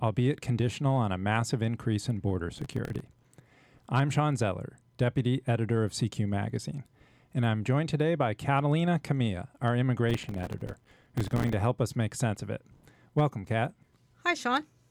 albeit conditional on a massive increase in border security. I'm Sean Zeller, deputy editor of CQ Magazine, and I'm joined today by Catalina Camia, our immigration editor, who's going to help us make sense of it. Welcome, Kat. Hi, Sean.